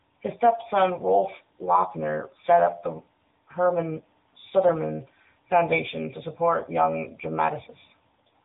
His stepson Rolf Lauckner set up the Hermann Sudermann Foundation to support young dramatists.